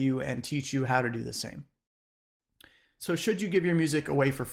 you and teach you how to do the same. So, should you give your music away for